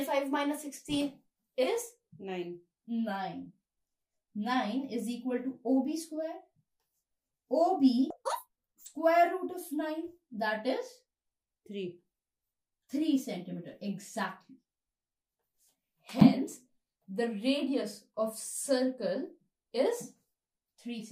25 minus 16 is 9. 9. 9 is equal to OB square. OB is square root of 9 that is 3. 3 centimeter exactly. Hence, the radius of circle is 3